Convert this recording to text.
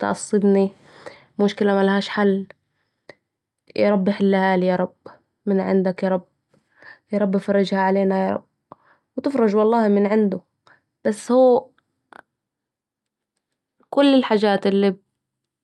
تعصبني مشكلة ملهاش حل ياربي حلها يارب من عندك يارب ،يارب فرجها علينا يارب و تفرج والله من عنده ، بس هو مل الحاجات الي